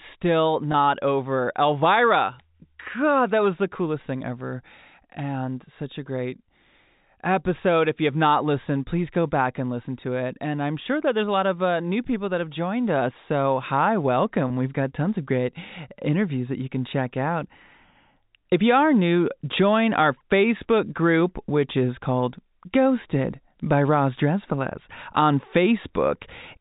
still not over Elvira. God, that was the coolest thing ever. And such a great episode. If you have not listened, please go back and listen to it. And I'm sure that there's a lot of uh, new people that have joined us. So, hi, welcome. We've got tons of great interviews that you can check out. If you are new, join our Facebook group, which is called Ghosted by Roz Drezfeld on Facebook.